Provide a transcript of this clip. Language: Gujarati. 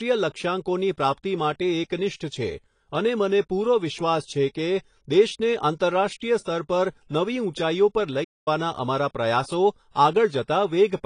લક્ષ્યાંકોની પ્રાપ્તિ માટે એકનિષ્ઠ છે અને મને પૂરો વિશ્વાસ છે કે, દેશને આંતરરાષ્ટ્રીય સ્તર પર નવી ઊંચાઈઓ પર લઈ જવાના અમારા પ્રયાસો આગળ જતા વેગ